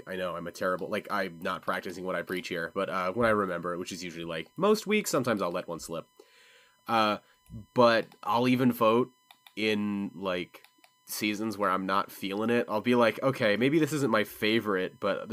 I know I'm a terrible like I'm not practicing what I preach here, but uh, when I remember, which is usually like most weeks, sometimes I'll let one slip. Uh, but I'll even vote in like seasons where I'm not feeling it. I'll be like, okay, maybe this isn't my favorite, but